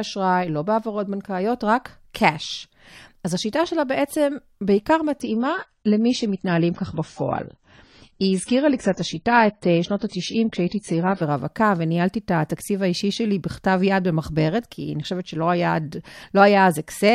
אשראי, לא בהעברות בנקאיות, רק קאש. אז השיטה שלה בעצם בעיקר מתאימה למי שמתנהלים כך בפועל. היא הזכירה לי קצת את השיטה את אה, שנות ה-90, כשהייתי צעירה ורווקה, וניהלתי את התקציב האישי שלי בכתב יד במחברת, כי אני חושבת שלא היה, לא היה אז אקסל,